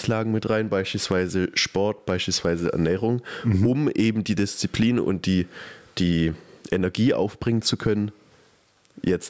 Lebenslagen mit rein, beispielsweise Sport, beispielsweise Ernährung, mhm. um eben die Disziplin und die die Energie aufbringen zu können, jetzt,